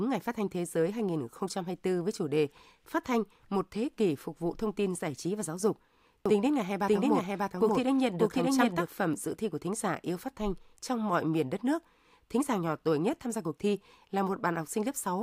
ứng Ngày Phát thanh Thế giới 2024 với chủ đề Phát thanh một thế kỷ phục vụ thông tin, giải trí và giáo dục. Tính đến ngày 23 tháng 1, cuộc thi đã nhận được hàng trăm tác phẩm dự thi của thính giả yêu phát thanh trong mọi miền đất nước. Thính giả nhỏ tuổi nhất tham gia cuộc thi là một bạn học sinh lớp 6